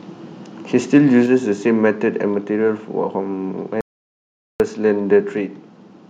he still uses the same method and materials from whom when first learnt the trade